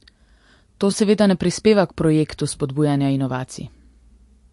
To seveda ne prispeva k projektu spodbujanja inovacij.